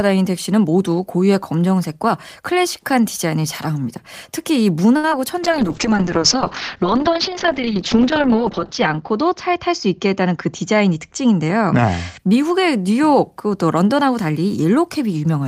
택시는 모두 고유의 검정색과 클래식한 디자인을 자랑합니다. 특히 이 문하고 천장을 높게 만들어서 런던 신사들이 중절모 벗지 않고도 차에 탈 수 있게 했다는 그 디자인이 특징인데요. 네. 미국의 뉴욕 그또 런던하고 달리 옐로캡이 유명하죠?